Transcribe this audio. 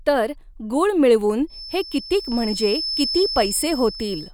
तर गूळ मिळवून हे कितीक म्हणजे किती पैसे होतील